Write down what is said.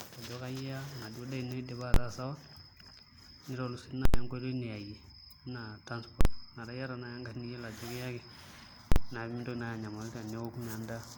ajo kaai iya enaduo daa ino idipa ataa sawa nitolu sii naai enkoitoi niyaiyie enaa transport metaa iata naai engarri niyiolo ajo kiyaki naa mintoki anyamalu teneoku naa endaa.